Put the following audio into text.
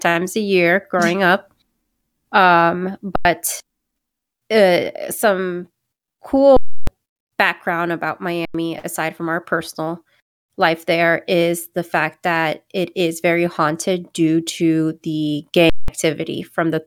times a year growing up. Um, but uh, some cool background about Miami, aside from our personal life there, is the fact that it is very haunted due to the gang activity from the